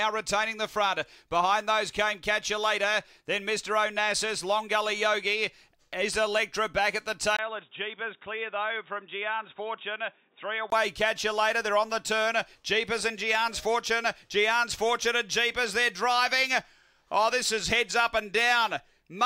now retaining the front. Behind those came Catch You Later, then Mr. Onassis, Long Gully Yogi, is Electra back at the tail. It's Jeepers clear though from Gian's Fortune. Three away, catch you later. They're on the turn. Jeepers and Gian's Fortune. Gian's Fortune and Jeepers. They're driving. Oh, this is heads up and down.